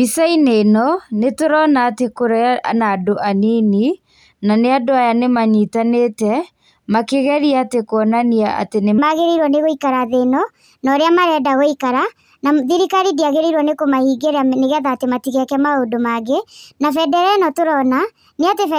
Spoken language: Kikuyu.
Mbica-inĩ ĩno, nĩ tũrona atĩ kũrĩ na andũ anini, na nĩ andũ aya nĩ manyitanĩte, makĩgeria atĩ kuonania atĩ nĩ magĩrĩirwo nĩ gũikara thĩ ĩno, na ũrĩa marenda gũikara, na thirikari ndĩagĩrĩirwo nĩ kũmahingĩra nĩ getha atĩ matigeke maũndũ mangĩ, na bendera ĩno tũrona, nĩ atĩ